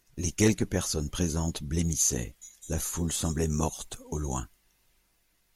Les quelques personnes présentes blêmissaient, la foule semblait morte, au loin.